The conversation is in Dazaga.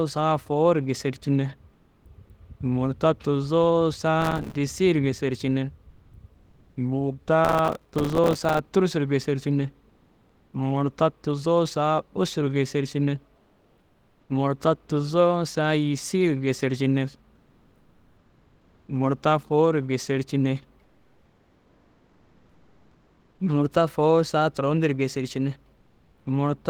gêsercinne, murta tuzoo saa disii ru gêsercinne, murta tuzoo saa tûrusu ru gêsercinne, murta tuzoo saa ussu ru gêsercinne, murta tuzoo saa yîsii ru gêsercinne, murta fôu ru gêsercinne. Murta fôu saa turon dir gêsercinne, murta